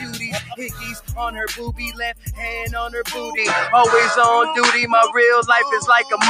cuties. Hickeys on her boobie, left hand on her booty. Always on duty, my real life is like a